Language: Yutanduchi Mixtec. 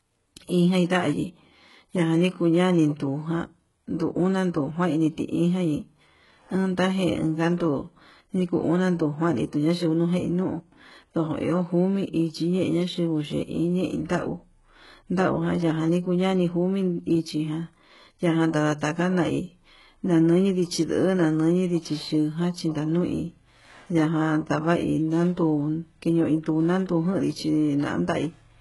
ijain ndayii ñani kuu nda nintuján nduu una tuu kuani ti hí jain nduta jein ujan nduu niku una tunji tujandei nei nuu ndojo iho njó mi iyii yeya yenguu ye iñee untau ndau jañaña nikuntami ndingumi ichi ján yanja ndaka nai, nanai ndichi nduu nanai ndichi xhuján xhindanui ñajan ndavai inanduu uun keña indunguu uun ndichi natain.